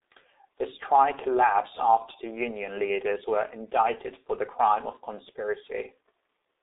The strike collapsed after the union leaders were indicted for the crime of conspiracy.